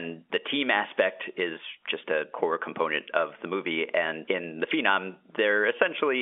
and the team aspect is just a core component of the movie. And in the Phenom, there essentially